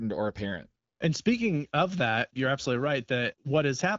or apparent. And speaking of that, you're absolutely right that what has happened